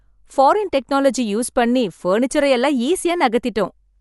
Foreign technology use பண்ணி பர்னிச்சரை எல்லாம் ஈஸியா நகர்த்திட்டோம்.